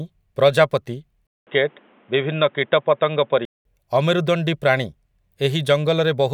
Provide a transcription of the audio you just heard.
ପ୍ରଜାପତି, cricket, ବିଭିନ୍ନ କୀଟପତଙ୍ଗ ପରି ଅମେରୁଦଣ୍ଡୀ ପ୍ରାଣୀ ଏହି ଜଙ୍ଗଲରେ ବହୁ